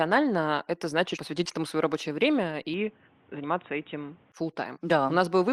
профессионально? Это значит посвятить этому свое рабочее время и заниматься этим full time. Да. У нас был